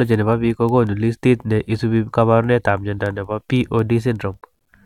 ne po biik ko konu listiit ne isubiap kaabarunetap mnyando ne po BOD syndrome.